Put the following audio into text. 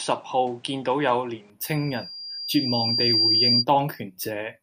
十號見到有年青人絕望地回應當權者